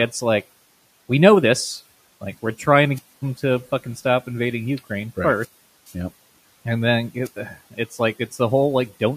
it's like we know this. Like we're trying to him to fucking stop invading Ukraine right. Yep. And then uh, it's like it's the whole like don't